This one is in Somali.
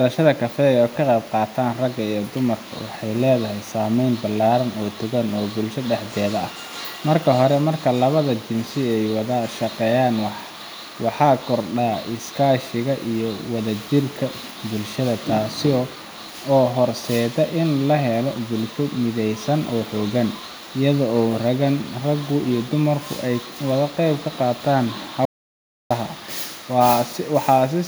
beerashada kafeega oo ay ka qayb qaataan ragga iyo dumarkuba waxay leedahay saameyn ballaaran oo togan oo bulshada dhexdeeda ah. marka hore, marka labada jinsi ay wada shaqeeyaan, waxaa korodha iskaashiga iyo wadajirka bulshada taas oo horseedda in la helo bulsho mideysan oo xoogan. iyadoo ragga iyo dumarku ay ka wada qayb qaataan beeraha, waxaa si